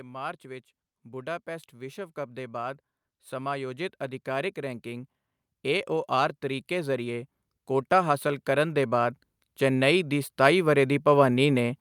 March ਵਿੱਚ Budapest ਵਿਸ਼ਵ cup ਦੇ ਬਾਅਦ ਸਮਾਯੋਜਿਤ ਅਧਿਕਾਰਿਕ ਰੈਕਿੰਗ ਏਓਆਰ ਤਰੀਕੇ ਜ਼ਰੀਏ ਕੋਟਾ ਹਾਸਲ ਕਰਨ ਦੇ ਬਾਅਦ, ਚੇਨੱਈ ਦੀ ਸਤਾਈ ਵਰ੍ਹੇ ਦੀ ਭਵਾਨੀ ਨੇ